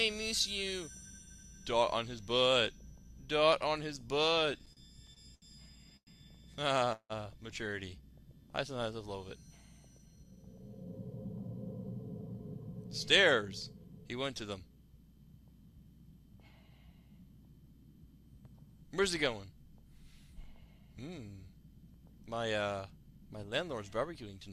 I miss you. Dot on his butt. Dot on his butt. Ah, maturity. I sometimes love it. Stairs. He went to them. Where's he going? Mmm. My, uh, my landlord's barbecuing